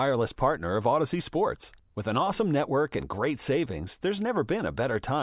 wireless partner of Odyssey Sports. With an awesome network and great savings, there's never been a better time